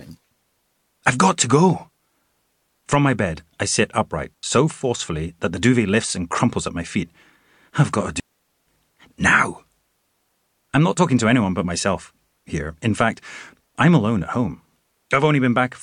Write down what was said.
I've got to go. From my bed, I sit upright so forcefully that the duvet lifts and crumples at my feet. I've got to do Now. I'm not talking to anyone but myself here. In fact, I'm alone at home. I've only been back